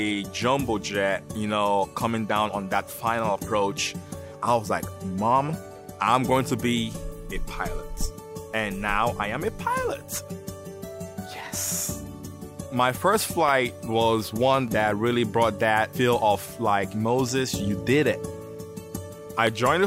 a jumbo jet, you know, coming down on that final approach, I was like, Mom, I'm going to be a pilot. And now I am a pilot. My first flight was one that really brought that feel of like, Moses, you did it. I joined the